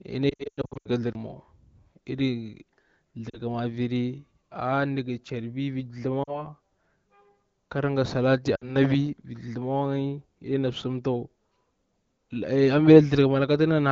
ya ɗina huri ka thraƙama wa, irin thraƙama viri, a'a ndakar charbi vir kara nga salatin annabi, irin thamawa ngani ya ɗina suntawa, ambila thraƙama laka tu nda na